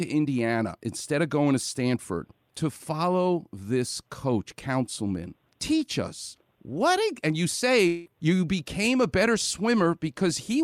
to Indiana instead of going to Stanford to follow this coach, Counsilman. Teach us what, and you say you became a better swimmer because he